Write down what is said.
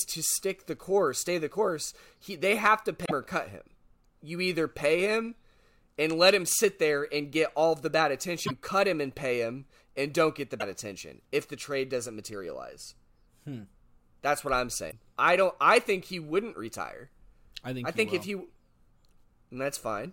to stick the course, stay the course, he, they have to pay or cut him. You either pay him and let him sit there and get all the bad attention, you cut him and pay him and don't get the attention if the trade doesn't materialize. Hmm. That's what I'm saying. I don't. I think he wouldn't retire. I think. I think will. if you, that's fine.